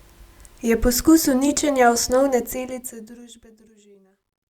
Je poskus uničenja osnovne celice družbe družina?